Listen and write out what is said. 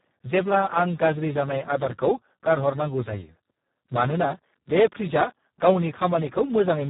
जेब्ला आं गाज्रि जानाय आदारखौ गारहरनांगौ जायो, मानोना बे फ्रिजआ गावनि खामानिखौ मोजाङै